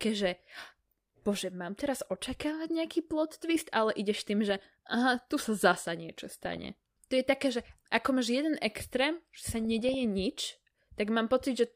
že bože, mám teraz očakávať nejaký plot twist, ale ideš tým, že aha, tu sa zasa niečo stane. To je také, že ako máš jeden extrém, že sa nedeje nič, tak mám pocit, že tu